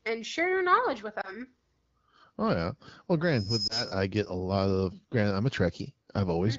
and share your knowledge with them. Oh yeah. Well, Grant, with that, I get a lot of Grant. I'm a Trekkie. I've always mm-hmm.